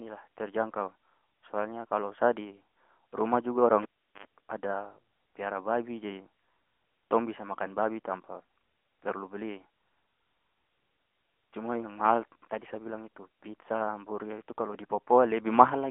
terjangkau. Soalnya kalau sa di rumah juga orang ada piara babi jadi tong bisa makan babi tanpa perlu beli. Cuma yang mahal tadi sa bilang itu pizza, hamburger, itu kalau di papua lebih mahal